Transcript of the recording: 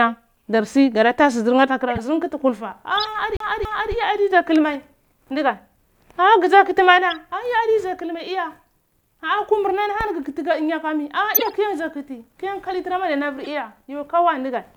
darsi dara tasi ernae atakra zrnae kti kulfa a’a adi iya adiyi za kl mai ndga a’a dza kti mana a a dya adiylza ki wu iye ani kamina ahani ga dinga kami iya kyan za kti kyan kali tra ma de nover iya yo kawa ndga